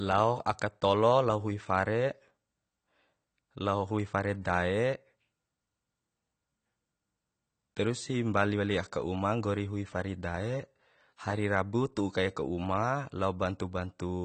lao aka tolo lao hui fare lao hui fare dae terusi mbali wali aka uma nggori hui fare dae hari rabu tu kai ka uma lao bantu bantu